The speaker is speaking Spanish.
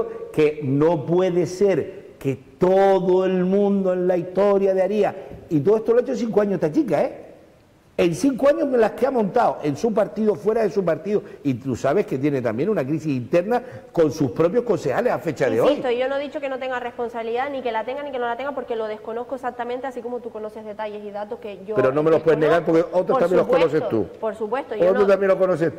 que no puede ser que todo el mundo en la historia de Haría, y todo esto lo ha hecho cinco años esta chica, ¿eh? en cinco años en las que ha montado, en su partido, fuera de su partido, y tú sabes que tiene también una crisis interna con sus propios concejales a fecha de hoy. Insisto, yo no he dicho que no tenga responsabilidad, ni que la tenga ni que no la tenga, porque lo desconozco exactamente, así como tú conoces detalles y datos que yo... Pero no me los puedes negar porque otros también los conoces tú. Por supuesto. Yo otros también los conoces